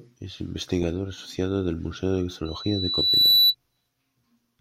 es investigador asociado del Museo de Zoología de Copenhague.